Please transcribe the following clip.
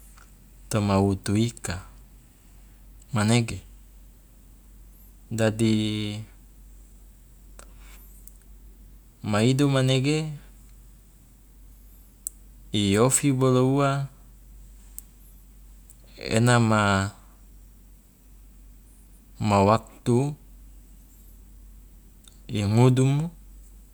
toma wutu ika manege, dadi maidu manege i ofi bolo ua ena ma ma waktu i ngudumu